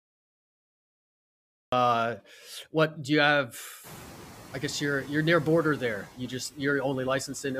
uh what do you have I guess you're you're near border there. You just you're only licensed in